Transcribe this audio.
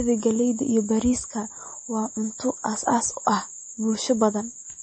sida galleyda iyo bariiska waa cunto aasaasi ah bulshooyin badan.